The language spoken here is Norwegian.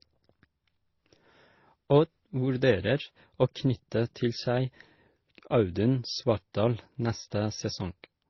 Odd vurderer å knytte til seg Audun Svartdal neste sesong.